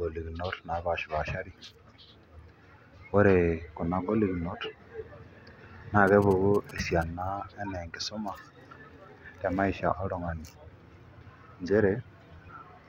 ngolikinot napashipashari nakepuki esiana ore ngolikinot na enaa enkisuma temaisha oltungani nchere